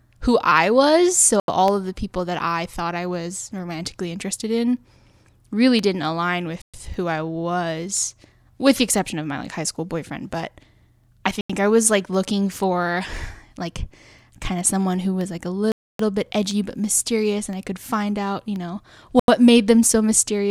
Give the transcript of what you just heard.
who I was, so all of the people that I thought I was romantically interested in really didn't align with who I was, with the exception of my like high school boyfriend, but I think I was like looking for like kind of someone who was like a little bit edgy but mysterious and I could find out, you know, what made them so mysterious